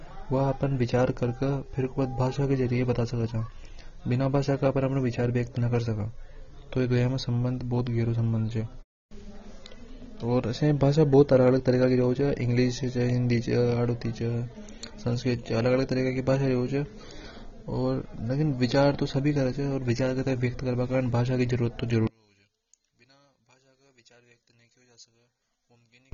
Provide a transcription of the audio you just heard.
वो अपन विचार करके बिना भाषा के अपन अपना विचार व्यक्त नि के सका तो या दिया में संबंध भूत गहरा हे और भाषा भूत अलग अलग तरह की रेवे च इंग्लिश हिंदी हाड़ौती संस्कृत च अलग अलग तरह की च लेकिन विचार तो एक। होवे विचार व्यक्त करना कंजे भाषा की जरूरत होवे छबीना भाषा के विचार व्यक्त न किया जा सके मुमकिन ही